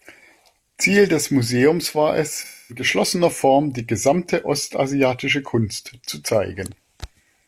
Ziel des Museums war es, geschlossener Form die gesamte ostasiatische Kunst zu zeigen.